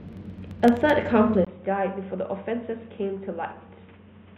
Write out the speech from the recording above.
a third accomplice died before the offences came to light